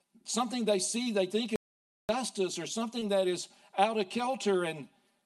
something they see they think is injustice or something that is out of kilter and